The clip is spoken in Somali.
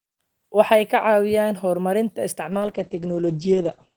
Waxay ka caawiyaan horumarinta isticmaalka tignoolajiyada.